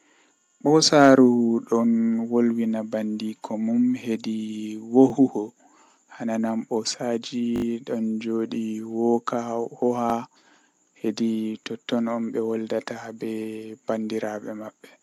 Tomi lori baawo ɗuuɓi hamsin mi daran mi yecca be dow ɗobe duɓiiji warande ndandanda ko fe'ata, Ngamman ndikka be Dara kala ko milari banda damuwa haa yeso pat mi yecca ɓe ndikka ɓe waɗa ni taawaɗe ni ngam to on waɗi ni ɗo be wakkati kaza wawan warta huunde feere.